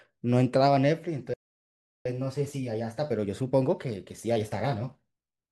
no entraba a Netflix, entonces no sé si allá está, pero yo supongo que, que sí, ahí estará, ¿no?